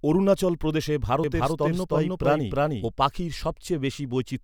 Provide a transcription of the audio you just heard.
অরুণাচল প্রদেশে ভারতের স্তন্যপায়ী প্রাণী ও পাখির সবচেয়ে বেশি বৈচিত্র্য